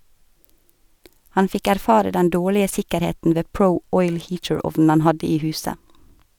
Han fikk erfare den dårlige sikkerheten ved Pro Oil Heater-ovnen han hadde i huset.